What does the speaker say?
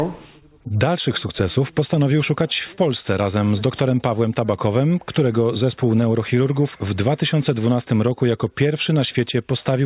Dalszych sukcesów postanowił szukać w Polsce razem z doktorem Pawłem Tabakowem, którego zespół neurochirurgów w 2012 roku jako pierwszy na świecie postawił